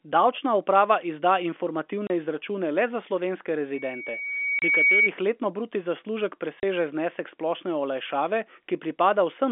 Davčna uprava izda informativne izračune le za slovenske rezidente, pri katerih letni bruto zaslužek preseže znesek splošne olajšave, ki pripada vsem